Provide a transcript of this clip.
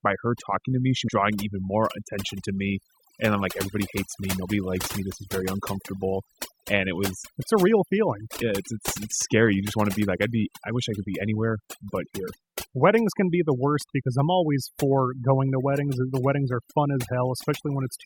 by her talking to me, she drawing even more attention to me, and I'm like, everybody hates me, nobody likes me, this is very uncomfortable and it was it's a real feeling. Yeah, it's it's it's scary. You just want to be like I'd be I wish I could be anywhere but here. Weddings can be the worst because I'm always for going to weddings. The weddings are fun as hell, especially when it's two